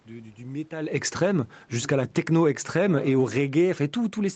du, métal extrême jusqu'à la techno extrême et au reggae, fait tout, tous les styles